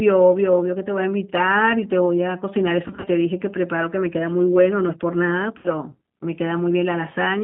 obvio, obvio que te voy a invitar y te voy a cocinar eso que te dije que preparo, que me queda muy bueno, no es por nada, pero me queda muy bien la lasaña.